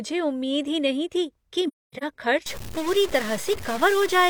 मुझे उम्मीद ही नहीं थी कि मेरा खर्च पूरी तरह से कवर हो